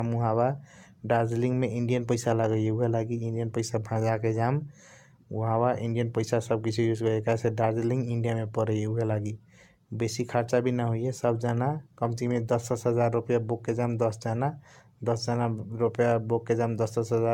उआहबा । दार्जिलिंग मे इंडियन पैसा लागैया ऊहएलगी इंडियन पैसा भज के जाम उहब इंडियन पैसा उसे करिया । कहे से दार्जिलिंग इंडियनमे परिया उहएलगी बेसी खर्च वी न होयया सब जाना कंटीमे दस दस हजार रुपैया बोलके जाम दस जाना